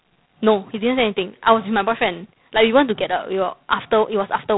no he didn't say anything I was with my boyfriend like we want to get up we were after it was after